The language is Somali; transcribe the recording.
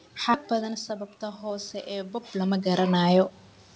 badan, sababta hoose ee BOOP lama garanayo.